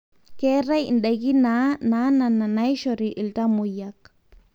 keetae ndaiki naa nana naishori iltamoyiak